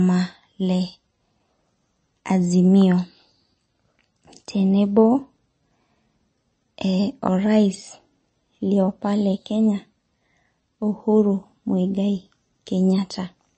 le Azimio tenebo oo Rais liopa Uhuru Muigai Kenyatta.